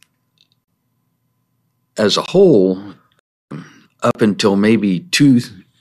as a whole, um, up until maybe two,